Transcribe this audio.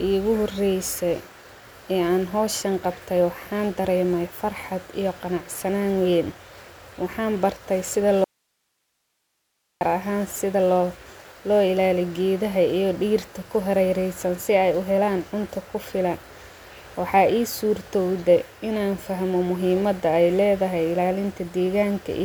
igu horreeyay ee aan hooshaan qabtay. Waxaan dareemay farxad iyo qanacsanan. Waxaan bartay sida gaar ahaan sida loo loo ilaali giidahay iyo dhiirto ku harereysan si ay u helaan cunto ku filan. Waxaa ii suurto uday in aan fahmo muhiimada ay leedahay ilaalinta diigaanka